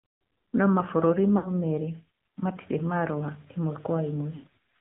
No mabũrũri mau merĩ matirĩ marũa ĩmwe kwa ĩmwe